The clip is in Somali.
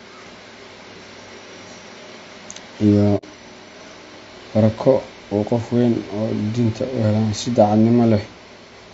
iyo barako uu qof weyn oo diinta u heellan si daacadnimo leh